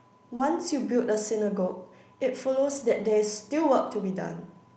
once you build a synagogue it follows that they still work to be done